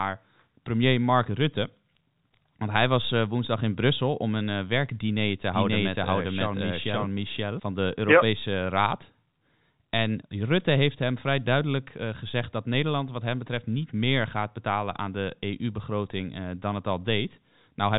naar premier Mark Rutte. Want hij was eh, woensdag in Brussel om een eh, werkdiner te houden met uh, eh, Charles Michel van de Europese Raad. En Rutte heeft hem vrij duidelijk gezegd dat Nederland wat hem betreft niet meer gaat betalen aan de EU-begroting dan het al deed. Nou heb